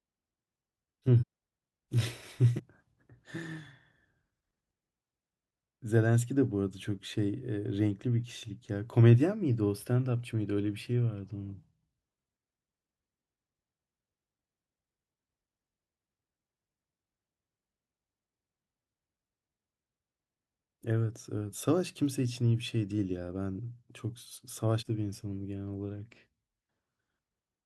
Hı hı. Zelenski de bu arada çok şey e, renkli bir kişilik ya. Komedyen miydi o? Stand-upçı mıydı? Öyle bir şey vardı onun. Evet, evet. Savaş kimse için iyi bir şey değil ya. Ben çok s- savaş karşıtı bir insanım genel olarak.